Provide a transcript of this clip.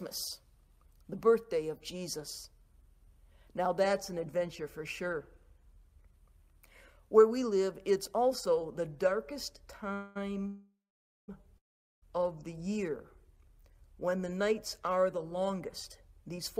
Christmas, the birthday of Jesus. Now, that's an adventure for sure. Where we live, it's also the darkest time of the year when the nights are the longest, these four